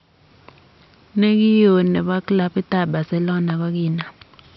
Ne ki o ne bo klabut ab Barcelona kokinam.